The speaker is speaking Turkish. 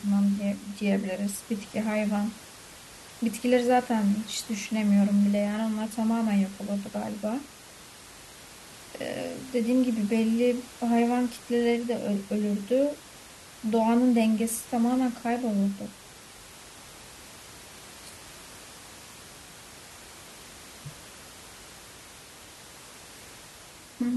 dokunan diye, diyebiliriz. Bitki, hayvan. Bitkileri zaten hiç düşünemiyorum bile yani onlar tamamen yok olurdu galiba. Ee, dediğim gibi belli hayvan kitleleri de öl- ölürdü. Doğanın dengesi tamamen kaybolurdu. Hı